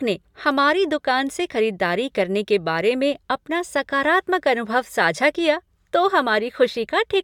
ने हमारी दुकान से खरीदारी करने के बारे में अपना सकारात्मक अनुभव साझा किया तो हमारी खुशी का